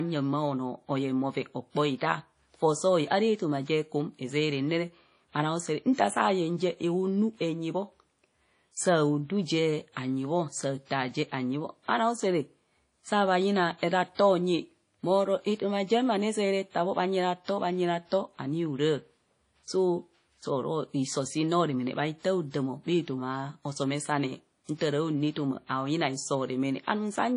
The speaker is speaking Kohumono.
sanye bhonoo oyee bhoven okpataa foo soo yee ara etoma je kum ezee rem ne re bhanoo usere nta saa yen je anyi bho bha noo usere saa bhayina ratoo nyi bhoro etoma jem ani ezeere taa bho bhanyi ratoo bhanyi ratoo ani oraa, so hiso sinne horemene maita hodamo bha toma osomesane nta re nu etoma aoremene isoa, anu saa yeng